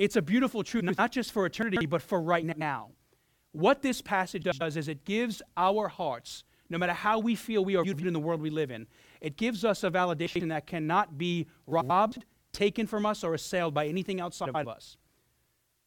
It's a beautiful truth, not just for eternity, but for right now. What this passage does is it gives our hearts, no matter how we feel we are viewed in the world we live in, it gives us a validation that cannot be robbed, taken from us, or assailed by anything outside of us.